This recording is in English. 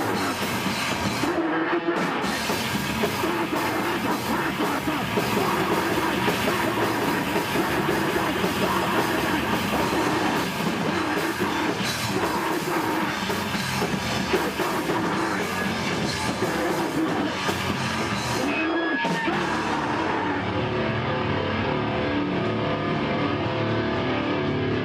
Yes!